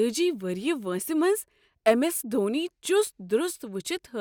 دۄتأجی وریہہ وٲنٛسہ منٛز ایم ایس دھونی چُست دُرُست وٕچھتھ